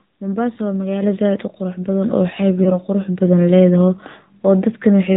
Mombasa wa magalo sayid uquraxbadhan, oo xeb quraxbadhan ledoho oo dadka nah waxay